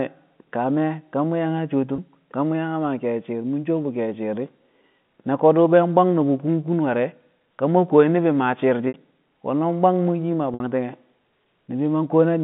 nkaa me̱e̱, ka mṵ yang a cuwo tu̱m, ka yang a maa ke̱e̱shi̱ shi̱i̱r mṵ ncuwo bṵ ke̱e̱shi̱ shi̱i̱r di, na ko̱dṵ be nbwang nṵbṵ kṵ nkun war e ka mṵ we̱ kuwo shi̱ ni̱bi̱ maa shi̱i̱r di̱, wo̱lmo̱ mbwang mṵ yim a bwangti̱nge̱, ni̱bi̱ ma nkuwon a